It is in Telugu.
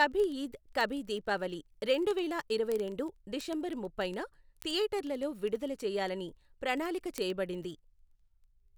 కభీ ఈద్ కభీ దీపావళి రెండు వేల ఇరవైరెండు డిసెంబర్ ముప్పైన థియేటర్లలో విడుదల చేయాలని ప్రణాళిక చేయబడింది.